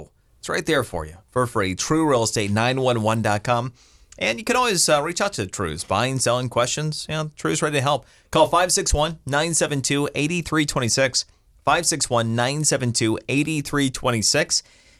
It's right there for you for free. TreuRealestate911.com. And you can always uh, reach out to Treus, buying, selling questions. You know, Treus ready to help. Call 561 972 8326. 561 972 8326.